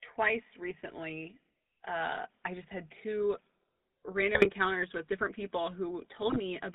twice recently uh I just had two random encounters with different people who told me